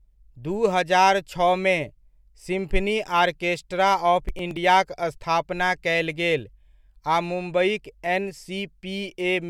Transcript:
दू हजार छओमे, सिम्फनी आर्केस्ट्रा ऑफ इन्डियाक स्थापना कयल गेल आ मुम्बइक एन.सी.पी.ए.मे